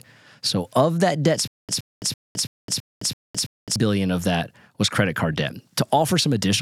So of that debt expenditure billion of that was credit card debt. To offer some additional